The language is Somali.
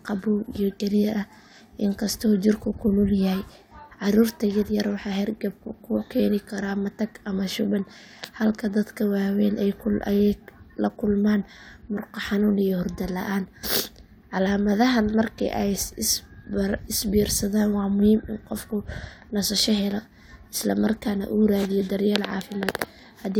qabow iyo gariir ah inkastoo jirku kulul yahay. Carruurta yar yar waxaa hargabku ku keeni karaa matag ama shuban halka dadka waaweyn ay la kulmaan murqo xanuun iyo hurdo la'aan. Calaamadahan marka ay is biirsadaan waa muhiim in qofku nasasho helo isla markaana uu raadiyo daryeel caafimaad haddii